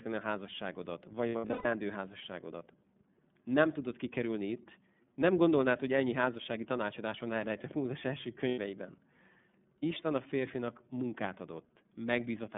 a házasságodat, vagy majd a leendő házasságodat, nem tudod kikerülni itt, nem gondolnád, hogy ennyi házassági tanácsadáson elrejtve Mózes első könyveiben. Isten a férfinak munkát adott, megbizatást